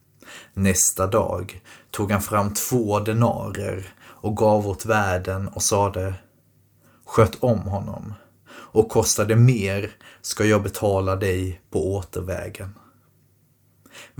Nästa dag tog han fram två denarer och gav åt värden och sade Sköt om honom och kostar det mer ska jag betala dig på återvägen.